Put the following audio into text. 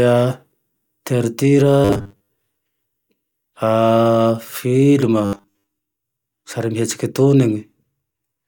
tea tea aritira, filma, sary mihetseke toneny,